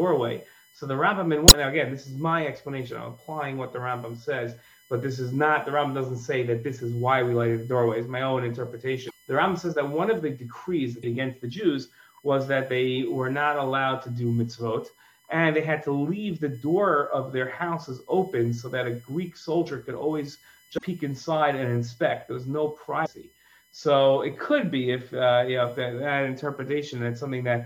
doorway? So the Rambam in now again, this is my explanation. I'm applying what the Rambam says, but this is not, the Rambam doesn't say that this is why we lighted the doorway. It's my own interpretation. The Rambam says that one of the decrees that against the Jews was that they were not allowed to do mitzvot and they had to leave the door of their houses open so that a Greek soldier could always peek inside and inspect. There was no privacy. So it could be if uh, you know if that, that interpretation that's something that